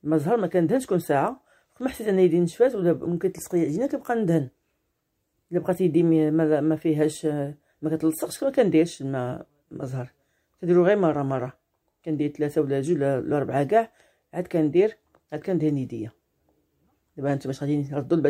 المزهر ما كندهنش كل ساعه فوق ما حسيت ان يدي نشفات ولا ممكن تلصق عجينه كنبقى ندهن الا بقات يدي ما, ما فيهاش ما كتلصقش ما كنديرش المزهر كنديرو غير مره مره كندير ثلاثه ولا جوج ولا اربعه كاع عاد كندير عاد كندهن يديا دابا انت باش غادي نردو